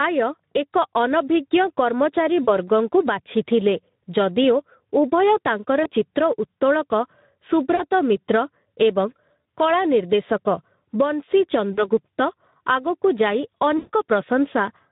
ରାୟ ଏକ ଅନଭିଜ୍ଞ କର୍ମଚାରୀ ବର୍ଗଙ୍କୁ ବାଛିଥିଲେ, ଯଦିଓ ଉଭୟ ତାଙ୍କର ଚିତ୍ର ଉତ୍ତୋଳକ, ସୁବ୍ରତ ମିତ୍ର ଏବଂ କଳା ନିର୍ଦ୍ଦେଶକ ବଂଶୀ ଚନ୍ଦ୍ରଗୁପ୍ତ ଆଗକୁ ଯାଇ ଅନେକ ପ୍ରଶଂସା